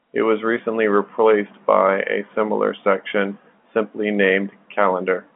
It was recently replaced by a similar section simply named "Calendar".